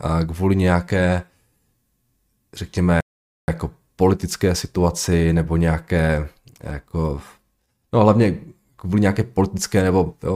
kvůli nějaké, řekněme, jako politické situaci nebo nějaké, jako, no hlavně kvůli nějaké politické nebo jo,